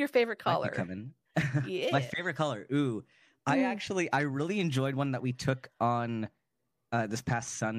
your favorite color? Coming. yeah. my favorite color. Ooh, I actually I really enjoyed one that we took on uh, this past